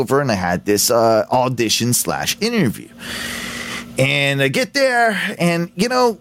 over, and I had this uh, audition slash interview. And I get there, and you know,